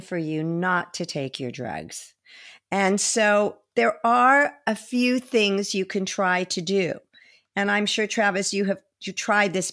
for you not to take your drugs. And so there are a few things you can try to do. And I'm sure Travis, you have you tried this